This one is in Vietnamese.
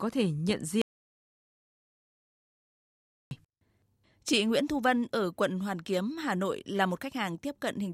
có thể nhận diện này. Chị Nguyễn Thu Vân ở quận Hoàn Kiếm, Hà Nội là một khách hàng tiếp cận hình